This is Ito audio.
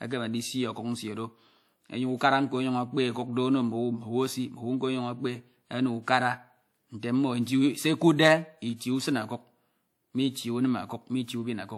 ekeme ndisi okuk nsie do, ukan nko ọnyuñ ekpe ọkuk do ono mone owu. Mme owu esi, mme owu onyuñ ekpe ono ukara nte mmo se ekuudde itie unim ọkuk, me itie usin okuk, me itie ubin ọkuk